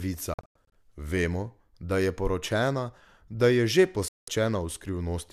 devica, vemo, da je poročena, da je že posvečena v skrivnosti